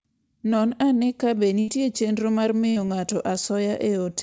Non ane kabe nitie chenro mar miyo ng'ato asoya e